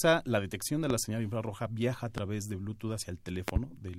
esa, la detección de la señal infrarroja viaja a través de Bluetooth hacia el teléfono del,